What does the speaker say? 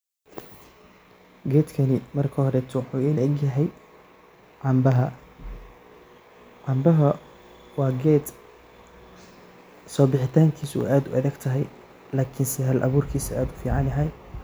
Gedkani marka horeto wuxu ilaegyahay cambaha, cambaha waa ged sobixitankisa u aad uadagtahay lakinse hal aburkisa aad uficanyahay